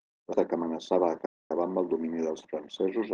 que amenaçava acabar amb el domini dels francesos